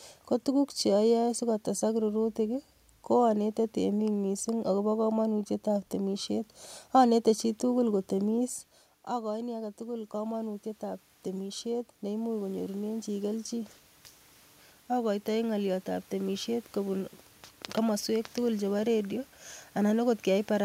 ko tuguk che ayai sigotesak rurutik ii koanete temik mising agobo kamanutietab temisiet. Anete chitugul kotemis, againi agetugul kamanutietab temisiet ne imuch konyorunen chi keljin. Agoitai ngolyotab temisiet kobun komoswek tugul chebo redio anan agot keyai